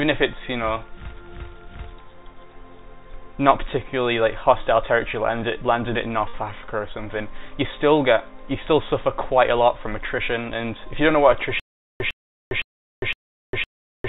if it's you know not particularly like hostile territory, landed landed it in North Africa or something, you still get you still suffer quite a lot from attrition. And if you don't know what attrition